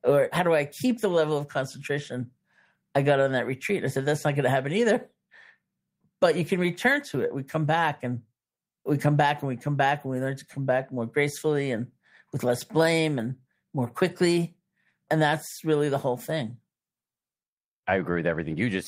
or how do I keep the level of concentration I got on that retreat? I said, that's not going to happen either. But you can return to it. We come back and we come back and we come back and we learn to come back more gracefully and with less blame and more quickly. And that's really the whole thing. I agree with everything you just